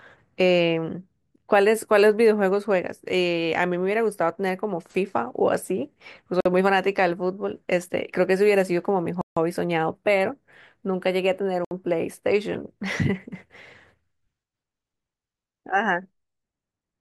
Em, ¿cuáles, cuáles videojuegos juegas? Eh, a mí me hubiera gustado tener como FIFA o así, pues soy muy fanática del fútbol, este, creo que eso hubiera sido como mi hobby soñado, pero nunca llegué a tener un PlayStation. Ajá,